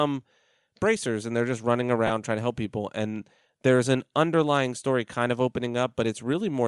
bracers, and they're just running around trying to help people. And there's an underlying story kind of opening up, but it's really more